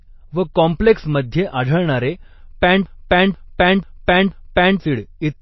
व कॉम्प्लेक्स मध्ये आढळणारे पॅन्टोर्थेनिक ऍसिड